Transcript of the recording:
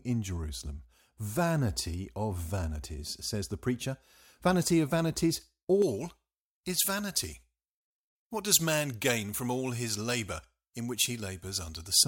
in Jerusalem. Vanity of vanities, says the preacher. Vanity of vanities, all is vanity. What does man gain from all his labour in which he labours under the